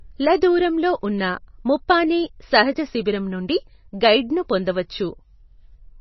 ల దూరంలో ఉన్న ముప్పానే సహజ శిబిరం నుండి గైడ్ ను పొందవచ్చు.